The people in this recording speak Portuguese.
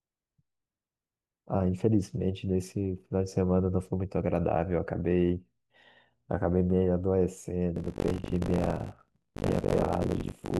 ah, infelizmente nesse final de semana não foi muito agradável. Eu acabei, acabei me adoecendo, perdi minha, minha pelada de